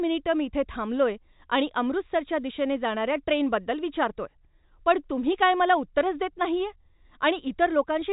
मिनिटं मी इथे थांबलोय आणि अमृतसरच्या दिशेने जाणार्या ट्रेनबद्दल विचारतोय, पण तुम्ही काय मला उत्तरच देत नाहीये आणि इतर लोकांशी